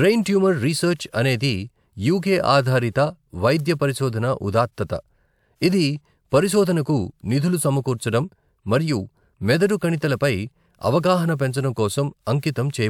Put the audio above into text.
brain tumour research అనేది UK ఆధారిత వైద్య పరిశోధన ఉదాత్తత, ఇది పరిశోధనకు నిధులు సమకూర్చడం మరియు మెదడు కణితిలపై అవగాహన పెంచడం కోసం అంకితం